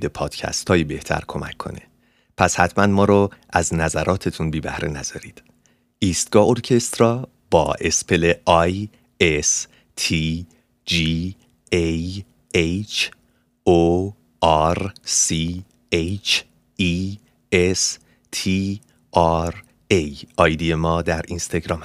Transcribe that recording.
پادکست های بهتر کمک کنه. پس حتما ما رو از نظراتتون بی بهره نذارید. ایستگاه ارکسترا با اسپل آی اس تی جی ای H O R سی H ای اس تی آر ای آیدی ما در اینستاگرام